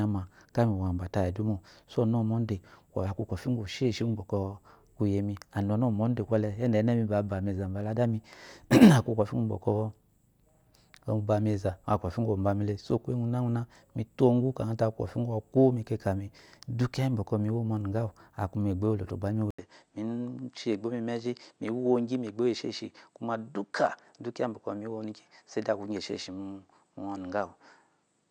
minyama ka mi waba tayi ndu mo so ɔnu uwu omode aba aku lawfi ngwoshoshi ngu bɔkɔkuyi yemi and ɔnu uwu omode yede enemi aba bami eza mbala adami aku kwofi nga bɔkɔ obami eza aku kwɔfi ngu bɔkɔ obami le kuye ngunana mito ngu ta aku kwofi ngu bɔ aku kwɔfi ngwɔkɔmoka mi du kiya ngi mi wo monumawu aku megbo iyoloto. aba miwole imi mishi egbo mi meji mi wogyi megbo iyesheshi lema duka kiya bgi ukpo anuna mi ngi seyide aku ngi eshishi,